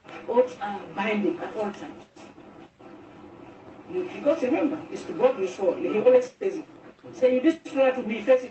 oaths are binding at all times. You, because remember, it's to God you swore. He always says it. Say, you just swear to be facing